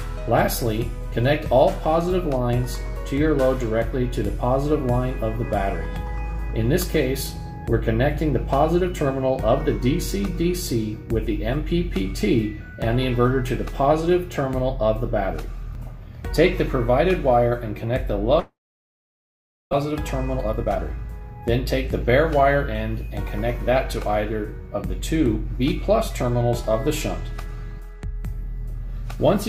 Lastly, connect all positive lines to your load directly to the positive line of the battery. In this case, we're connecting the positive terminal of the DC-DC with the MPPT and the inverter to the positive terminal of the battery. Take the provided wire and connect the lug positive terminal of the battery. Then take the bare wire end and connect that to either of the two B plus terminals of the shunt. Once